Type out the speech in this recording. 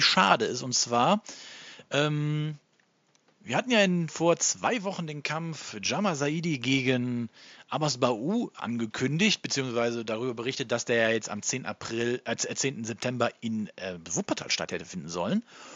schade ist. Und zwar, ähm, wir hatten ja in, vor zwei Wochen den Kampf Jama Saidi gegen Abbas Bau angekündigt, beziehungsweise darüber berichtet, dass der ja jetzt am 10. April, äh, 10. Äh, September in äh, Wuppertal statt hätte finden sollen.